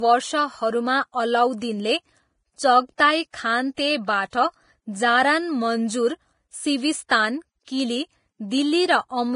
वर्षहरूमा, अलाउद्दिनले चगताई खानतेबाट जारान मञ्जुर, सिविस्तान, किली, दिल्ली र